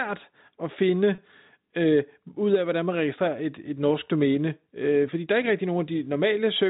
svært at finde øh, ud af, hvordan man registrerer et, et norsk domæne. Øh, fordi der er ikke rigtig nogen af de normale